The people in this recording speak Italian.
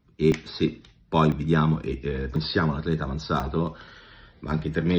e se poi vediamo e eh, pensiamo all'atleta avanzato, ma anche intermedio